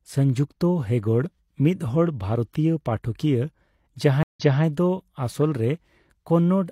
ᱥᱚᱝᱡᱩᱠᱛᱟ ᱦᱮᱜᱚᱲ ᱢᱤᱫᱦᱚᱲ ᱵᱷᱟᱨᱚᱛᱤᱭᱟᱹ ᱯᱟᱴᱷᱚᱠᱤᱭᱟᱹ ᱡᱟᱦᱟᱸᱭ ᱫᱚ ᱟᱥᱚᱞᱨᱮ ᱠᱚᱱᱱᱚᱲ